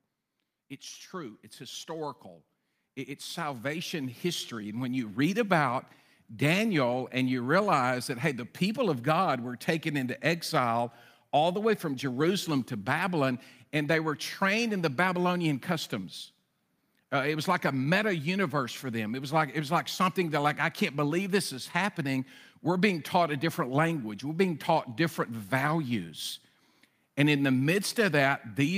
It's true, it's historical, it's salvation history. And when you read about Daniel and you realize that, hey, the people of God were taken into exile all the way from Jerusalem to Babylon, and they were trained in the Babylonian customs. Uh, it was like a meta universe for them. It was like it was like something that like I can't believe this is happening. We're being taught a different language. We're being taught different values. And in the midst of that, these